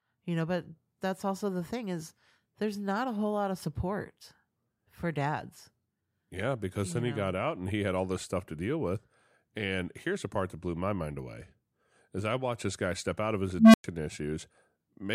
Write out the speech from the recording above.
you know, but that's also the thing is there's not a whole lot of support for dads. Yeah, because then know? he got out and he had all this stuff to deal with. And here's the part that blew my mind away. As I watch this guy step out of his addiction issues, make